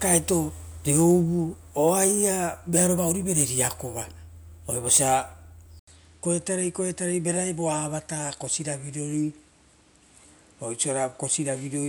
kakaeto reouvu oaia vearova ourivere riakova. Oire voso koetara, koetara vo avata, koiravioroi, oisora kosiravioroi